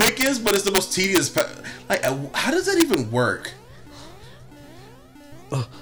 quickest, but it's the most tedious. like, uh, how does that even work?